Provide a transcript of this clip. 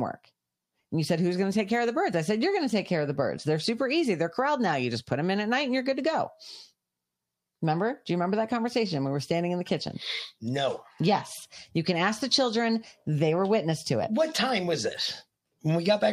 work. And you said, who's going to take care of the birds? I said, you're going to take care of the birds. They're super easy. They're corralled now. You just put them in at night and you're good to go. Remember? Do you remember that conversation? We were standing in the kitchen. No. Yes. You can ask the children. They were witness to it. What time was this? When we got back